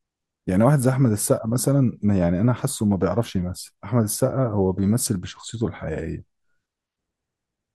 يعني واحد زي احمد السقا مثلا يعني انا حاسه ما بيعرفش يمثل احمد السقا هو بيمثل بشخصيته الحقيقية